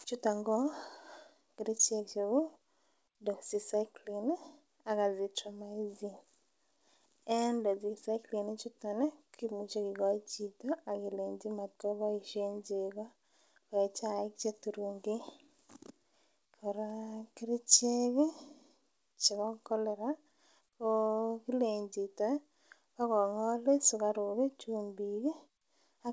chuton ko kerchek cheu dosi cyclone ak alak en chuton kemuche kegoi Chito agelenchi matibaishen chegi akobaishen chaik Che turungik koraa kerchek chebo cholera ko kalenjin Chito kongol , sikaruk chumbik